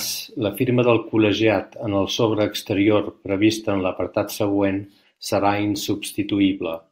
la firma del col·legiat en el sobre exterior prevista en l'apartat següent serà insubstituïble.